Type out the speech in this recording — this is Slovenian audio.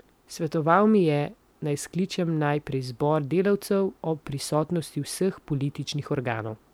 Svetoval mi je, naj skličem najprej zbor delavcev ob prisotnosti vseh političnih organov.